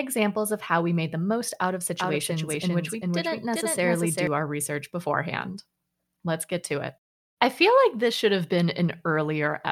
examples of how we made the most out of situations in which we didn't necessarily do our research beforehand. Let's get to it. I feel like this should have been an earlier